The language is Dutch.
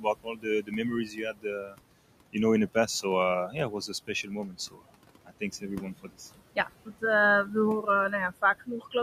about all the, the memories you had, uh, you know, in the past. So uh, yeah, it was a special moment. So I thanks everyone for this. Ja, dat, we horen nou ja, vaak genoeg